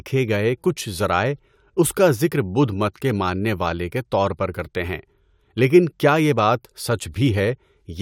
لکھے گئے کچھ ذرائع اس کا ذکر بدھ مت کے ماننے والے کے طور پر کرتے ہیں، لیکن کیا یہ بات سچ بھی ہے،